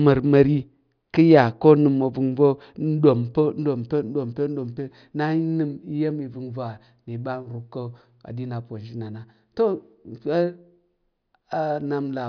marmari iche ya ko nəm o ovəngva̱ nɗom pa̱ ɗom pa̱ ɗom pa̱ ɗom pa̱ ɗom pa̱ na nəm iya̱m ivəngva̱ i ɓa rup ká̱ aɗin aponzhinnan to igbal nnap là